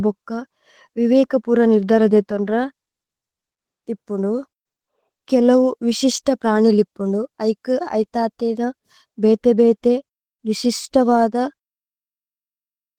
ബോക്ക വിവേകപുര നിര്ദരദേതുന്ദ്ര। ദിപ്പുനു അവു കേലൌ വിസിസ്ത പ്രനി ലിപ്പുനു ഐകു। ഐതതേന ബേതേ ബേതേ വിസിസ്ത വദ।